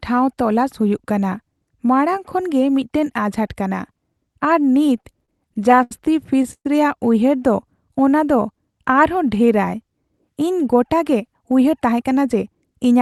ᱴᱷᱟᱶ ᱛᱚᱞᱟᱥ ᱦᱩᱭᱩᱜ ᱠᱟᱱᱟ ᱢᱟᱲᱟᱝ ᱠᱷᱚᱱ ᱜᱮ ᱢᱤᱫᱴᱟᱝ ᱟᱡᱷᱟᱴ ᱠᱟᱱᱟ, ᱟᱨ ᱱᱤᱛ ᱡᱟᱹᱥᱛᱤ ᱯᱷᱤᱥ ᱨᱮᱭᱟᱜ ᱩᱭᱦᱟᱹᱨ ᱫᱚ ᱚᱱᱟ ᱫᱚ ᱟᱨ ᱦᱚᱸ ᱰᱷᱮᱨ ᱟᱭ ᱾ ᱤᱧ ᱜᱚᱴᱟ ᱜᱮ ᱩᱭᱦᱟᱹᱨᱮ ᱛᱟᱦᱮᱸ ᱠᱟᱱᱟ ᱡᱮ